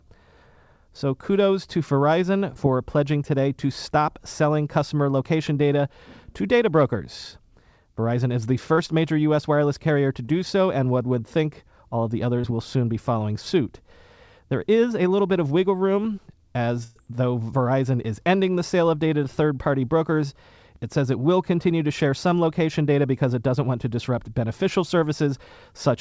So kudos to Verizon for pledging today to stop selling customer location data to data brokers. Verizon is the first major U.S. wireless carrier to do so, and one would think all of the others will soon be following suit. There is a little bit of wiggle room, as though Verizon is ending the sale of data to third party brokers. It says it will continue to share some location data because it doesn't want to disrupt beneficial services such